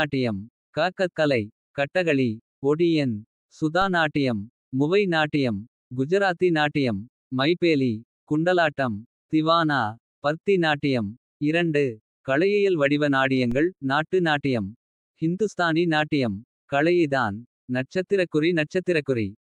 பெண்களால் ஆடும்.